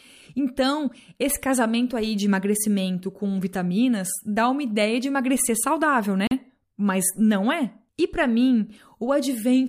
Então, esse casamento aí de emagrecimento com vitaminas dá uma ideia de emagrecer saudável, né? Mas não é. E para mim, o advento